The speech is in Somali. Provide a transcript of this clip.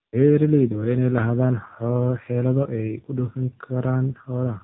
Beeralaydu waa inay lahaadaan xeelado ay ku dhoofin karaan xoolaha.